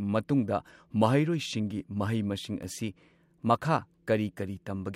ꯃꯇꯨꯡꯗ ꯃꯍꯩꯔꯣꯏꯁꯤꯡꯒꯤ ꯃꯍꯩ ꯃꯁꯤꯡ ꯑꯁꯤ ꯃꯈꯥ ꯀꯔꯤ ꯀꯔꯤ ꯇꯝꯕꯒꯦ꯫